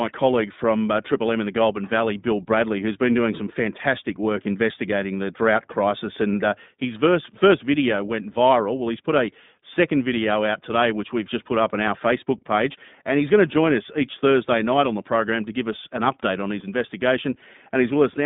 my colleague from uh, Triple M in the Goulburn Valley, Bill Bradley, who's been doing some fantastic work investigating the drought crisis. And uh, his first first video went viral. Well, he's put a second video out today, which we've just put up on our Facebook page. And he's going to join us each Thursday night on the program to give us an update on his investigation. And he's with us now.